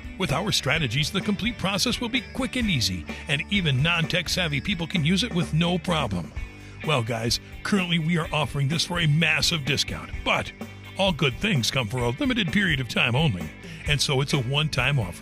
With our strategies, the complete process will be quick and easy, and even non tech savvy people can use it with no problem. Well, guys, currently we are offering this for a massive discount, but all good things come for a limited period of time only and so it's a one time offer